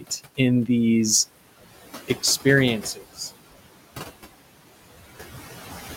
in these experiences um, you know historically